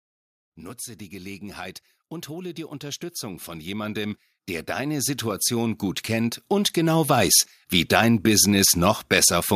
Nutze die Gelegenheit und hole dir Unterstützung von jemandem, der deine Situation gut kennt und genau weiß, wie dein Business noch besser